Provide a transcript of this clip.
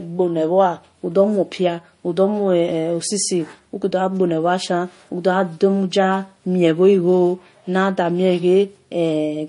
gbole-bho-a ror muo pia udo muo sisi uki do gha gbole bhoa shian gha dio-ga mio ebho egho na da mie